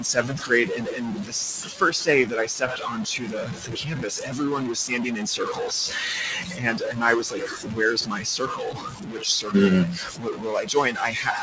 seventh grade and and this first day that I stepped onto the the campus everyone was standing in circles and and I was like where's my circle which circle mm. w- will I join I have and